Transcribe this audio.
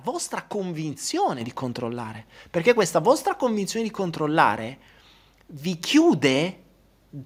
vostra convinzione di controllare, perché questa vostra convinzione di controllare vi chiude